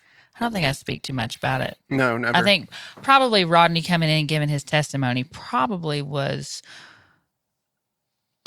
I don't think I speak too much about it. No, never. I think probably Rodney coming in and giving his testimony probably was